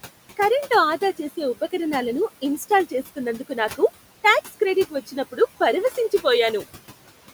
Current ఆదా చేసే ఉపకరణాలను ఇన్స్టాల్ చేసుకున్నందుకు నాకు ట్యాక్స్ క్రెడిట్ వచ్చినప్పుడు పరవశించిపోయాను.